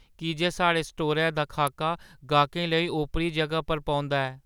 की जे साढ़े स्टोरै दा खाका गाह्‌कें लेई ओपरी जगह पर पौंदा ऐ।